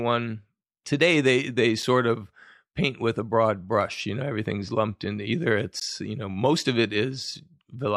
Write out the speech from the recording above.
one. Today, they they sort of paint with a broad brush. You know, everything's lumped in either it's, you know, most of it is